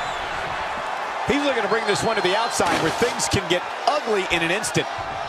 He's looking to bring this one to the outside where things can get ugly in an instant